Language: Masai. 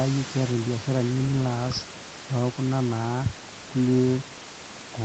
teneeta biashara niyieu nilo aas tokuna kukie